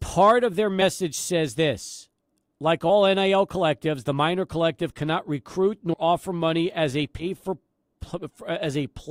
part of their message says this like all NIL collectives, the Miner Collective cannot recruit nor offer money as a pay for as a play